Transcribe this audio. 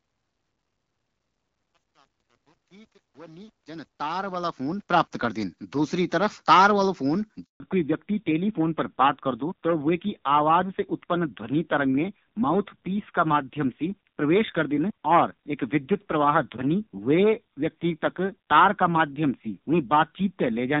बिलकुल वे ही तरीका सी जन्न तार वालू फोन करदु